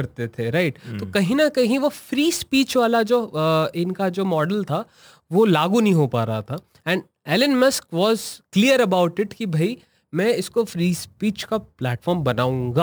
करते थे राइट हम्म। तो कहीं ना कहीं वो फ्री स्पीच वाला जो आ, इनका जो मॉडल था वो लागू नहीं हो पा रहा था and Elon Musk was clear about it कि भाई मैं इसको फ्री स्पीच का प्लेटफॉर्म बनाऊंगा